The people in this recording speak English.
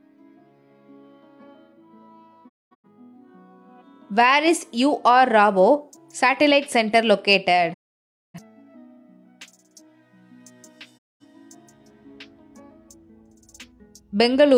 where is UR Rao satellite center located? Bengaluru.